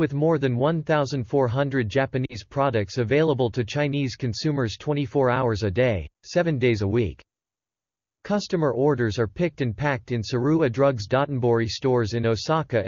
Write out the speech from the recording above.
with more than 1,400 Japanese products available to Chinese consumers 24 hours a day, 7 days a week. Customer orders are picked and packed in Tsuruha Drugs Dotonbori stores in Osaka